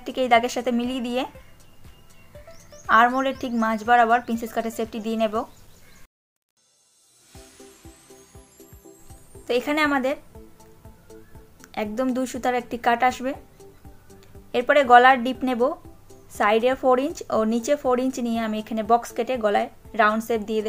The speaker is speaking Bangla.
দাগটিকে এই দাগের সাথে মিলিয়ে দিয়ে আরমোলের ঠিক মাঝ বরাবর প্রিন্সেস কাটের সেফটি দিয়ে নেব তো এখানে আমাদের একদম দুই সুতার একটি কাট আসবে এরপরে গলার ডিপ নেব সাইডে ফোর ইঞ্চ ও নিচে ফোর ইঞ্চ নিয়ে আমি এখানে বক্স কেটে গলায় রাউন্ড শেপ দিয়ে